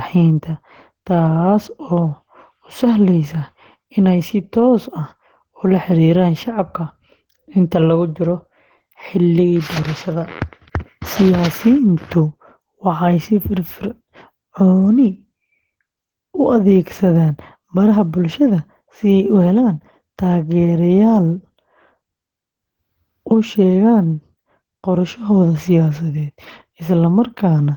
musharaxiinta, taasoo u sahleysa inay si toos ah ula xiriiraan shacabka. Inta lagu jiro xilligii doorashada, siyaasiyiintu waxay si firfircoon u adeegsadaan baraha bulshada si ay u helaan taageerayaal, u sheegaan qorshahooda siyaasadeed, isla markaana